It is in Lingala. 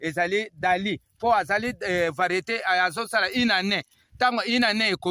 ezali dali mpo azali eh, variété azosala inane ntango inane